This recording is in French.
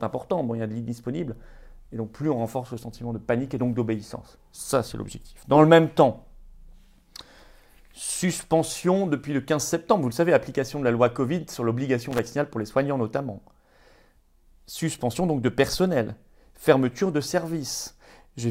importants. Bon, il y a des lits disponibles, et donc plus on renforce le sentiment de panique et donc d'obéissance. Ça, c'est l'objectif. Dans le même temps, suspension depuis le 15 septembre, vous le savez, application de la loi Covid sur l'obligation vaccinale pour les soignants notamment. Suspension donc de personnel, fermeture de services. J'ai